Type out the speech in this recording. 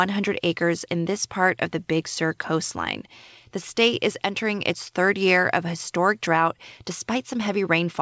100 acres in this part of the Big Sur coastline. The state is entering its third year of a historic drought despite some heavy rainfall